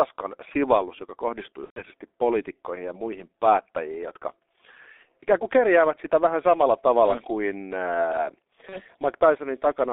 ruoskan sivallus, joka kohdistuu yleisesti poliitikkoihin ja muihin päättäjiin, jotka ikään kuin kerjäävät sitä vähän samalla tavalla mm. kuin äh, Mike Tysonin takana